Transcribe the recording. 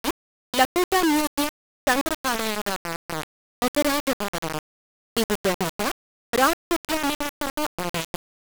Lakhota museum సంగ్రహాలయంగా మారిన ఒక రాజభవనము, ఇది జడేజా రాజ్పుత్ల నివాసంగా ఉండేది.